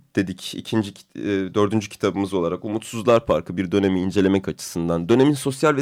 dedik ikinci, e, dördüncü kitabımız olarak Umutsuzlar Parkı bir dönemi incelemek açısından. Dönemin sosyal ve